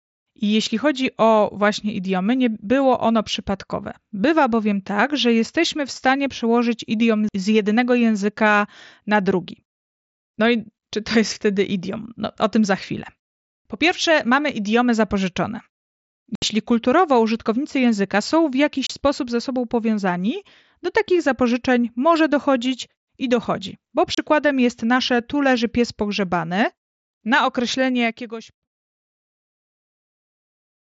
I jeśli chodzi o właśnie idiomy, nie było ono przypadkowe. Bywa bowiem tak, że jesteśmy w stanie przełożyć idiom z jednego języka na drugi. No i czy to jest wtedy idiom? No, o tym za chwilę. Po pierwsze, mamy idiomy zapożyczone. Jeśli kulturowo użytkownicy języka są w jakiś sposób ze sobą powiązani, do takich zapożyczeń może dochodzić i dochodzi. Bo przykładem jest nasze tu leży pies pogrzebany, na określenie jakiegoś poszukiwanego problemu. To jest zaś kalka,